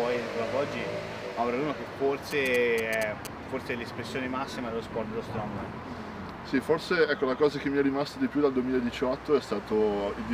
poi ancora oggi a un raduno che forse è forse l'espressione massima dello sport dello strongman. Sì, forse ecco, la cosa che mi è rimasta di più dal 2018 è stato il